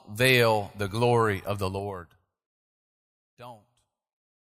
veil the glory of the Lord. Don't.